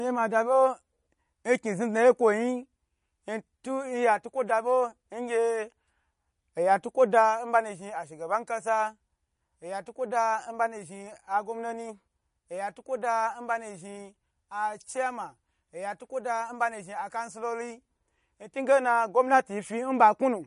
miye mada bo nkoi znidna ye kwongin ntun nya tukwo da bo ngyo oya bukwo da nba nu zhni ashigbankasa oya tukwo da nbanu zhni gomnani, oya tukwo da nbamu zhni a chiama oya tukwo da nbanu zhni a cansilali, n tungena gomnah nh nba knu nu